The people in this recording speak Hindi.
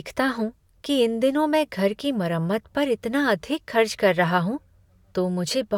देखता हूँ कि इन दिनों मैं घर की मरम्मत पर इतना अधिक खर्च कर रहा हूँ तो मुझे